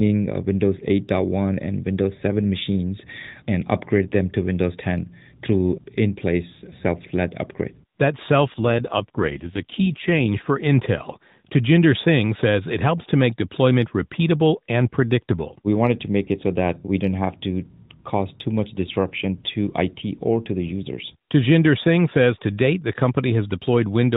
uh, Windows 8.1 and Windows 7 machines and upgrade them to Windows 10 through in place self led upgrade. That self led upgrade is a key change for Intel Tejinder Singh says it helps to make deployment repeatable and predictable. We wanted to make it so that we didn't have to cause too much disruption to IT or to the users. Tejinder Singh says to date the company has deployed Windows